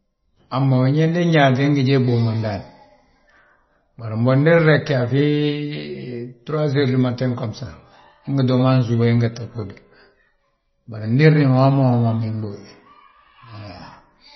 Hamma wi, ñe ndi nyaat ingi je ɓuu mo ndaani. Bari ndi nrege a fii turwasor di maten gomusa, ingi too mo han súba ingetta ɓuu de. Bari ndi nriŋ mo hammu hammuyi inɓuuyi hee.